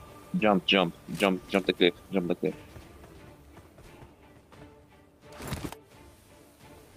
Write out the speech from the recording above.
jump, jump, jump, jump the cliff, jump the cliff.